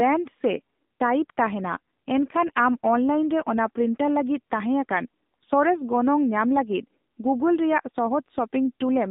brand ᱥᱮ type ᱛᱟᱦᱮᱸᱱᱟ, ᱮᱱᱠᱷᱟᱱ ᱟᱢ ᱚᱱᱞᱟᱭᱤᱱ ᱨᱮ ᱚᱱᱟ ᱯᱨᱤᱱᱴᱟᱨ ᱞᱟᱹᱜᱤᱫ ᱛᱟᱦᱮᱸᱟᱠᱟᱱ ᱥᱚᱨᱮᱥ ᱜᱚᱱᱚᱝ ᱧᱟᱢ ᱞᱟᱹᱜᱤᱫ ᱜᱩᱜᱳᱞ ᱨᱮᱭᱟᱜ ᱥᱚᱦᱚᱡ ᱥᱚᱯᱤᱝ ᱴᱩᱞ ᱮᱢ